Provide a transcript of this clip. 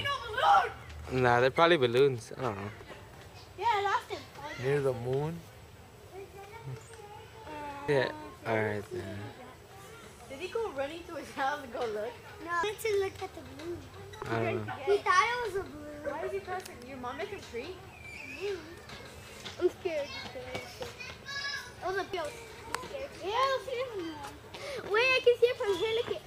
ain't no balloon! Nah, they're probably balloons. I don't know. Yeah, I lost it. Oh, Near the moon? they at? Alright then. Did he go running to his house and go look? No, went to look at the balloon. I don't know. He uh. thought it was a balloon. Why is he crossing? Your mom made him the tree. I'm scared. It was a bear. I'm scared. Yeah, i see him. Wait, I can see it from here. Look at